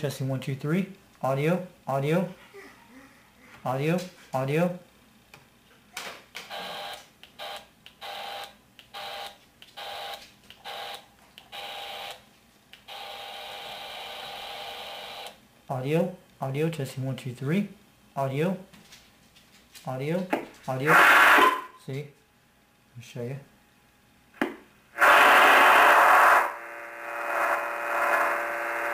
testing one, two, three. Audio, audio, audio, audio. Audio, audio, testing one, two, three. Audio, audio, audio. See, I'll show you.